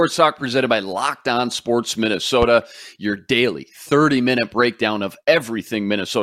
Talk presented by Locked On Sports Minnesota. Your daily 30 minute breakdown of everything Minnesota